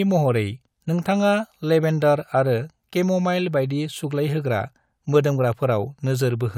महरै, नोंथाङा लेबेन्डर आरो केम'माइल बायदि सुग्लायहोग्रा मोदोमग्राफोराव नोजोर